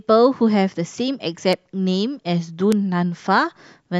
people who have the same exact name as Du Nanfa